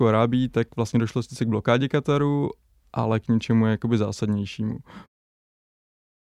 Arábí, tak vlastně došlo sice k blokádě Kataru, ale k něčemu jakoby zásadnějšímu, mm-hmm. protože vlastně Saudská